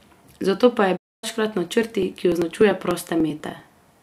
Zato pa je večkrat na črti, ki označuje proste mete.